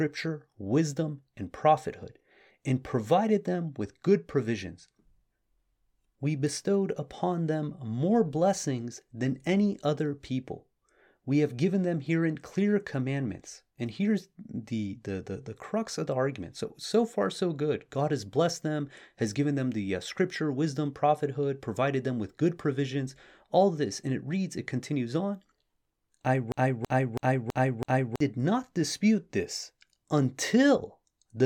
scripture, wisdom, and prophethood, and provided them with good provisions. We bestowed upon them more blessings than any other people we have given them herein clear commandments. And here's the, the, the, the, crux of the argument. So, so far, so good. God has blessed them, has given them the uh, scripture, wisdom, prophethood, provided them with good provisions, all this. And it reads, it continues on. Ironically, did not dispute this until the